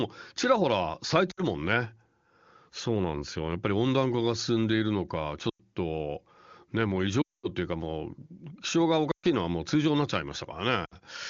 もちらほら咲いてるもんねそうなんですよやっぱり温暖化が進んでいるのかちとね、もう異常っていうかもう気象がおかしいのはもう通常になっちゃいましたから